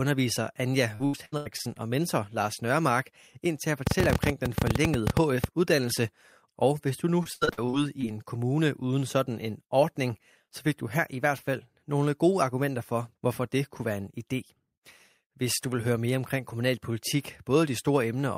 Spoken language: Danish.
underviser Anja Wust Henriksen og mentor Lars Nørmark ind til at fortælle omkring den forlængede HF-uddannelse. Og hvis du nu sidder derude i en kommune uden sådan en ordning, så fik du her i hvert fald nogle gode argumenter for, hvorfor det kunne være en idé. Hvis du vil høre mere omkring kommunalpolitik, både de store emner